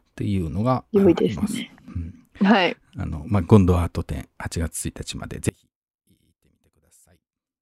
ていうのがあります。良いですね。はい。あの、まあ、ゴンドアート展8月1日までぜひ行ってみてください。